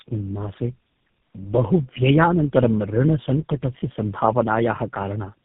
अस्मिन् मासे बहुव्ययानन्तरम् ऋणसङ्कटस्य सम्भावनायाः कारणात्